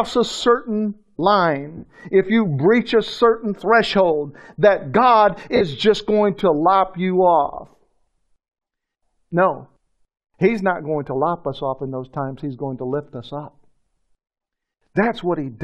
a certain line, if you breach a certain threshold, that God is just going to lop you off. No, He's not going to lop us off in those times, He's going to lift us up. That's what he